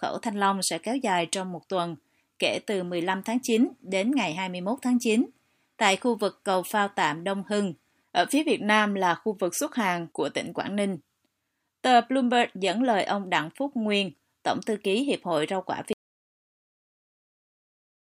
khẩu thanh long sẽ kéo dài trong một tuần, kể từ 15 tháng 9 đến ngày 21 tháng 9, tại khu vực cầu phao tạm Đông Hưng, ở phía Việt Nam là khu vực xuất hàng của tỉnh Quảng Ninh. Tờ Bloomberg dẫn lời ông Đặng Phúc Nguyên, Tổng thư ký Hiệp hội Rau quả Việt